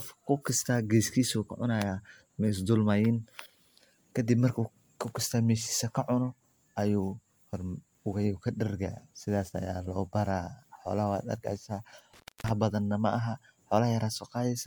ku kasta giizkii suu ka cunaya miis dulmayn. Ka dib markuu ku kasta miis ka cuno ayuu ugu wey u ka dhergaya. Sidaas aya la obbaara. Xoolaha dhaqaysa. badan nama aha. Xoolo yara soo qaaysa